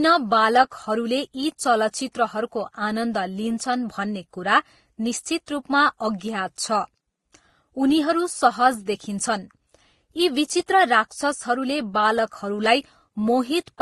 बालकहरूले यी चलचित्रहरूको आनन्द लिन्छन् भन्ने कुरा निश्चित रूपमा अज्ञात छ। उनीहरू सहज देखिन्छन्। यी विचित्र राक्षसहरूले बालकहरूलाई मोहित